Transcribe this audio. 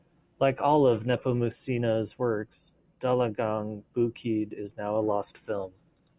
Like all of Nepomuceno's works, "Dalagang Bukid" is now a lost film.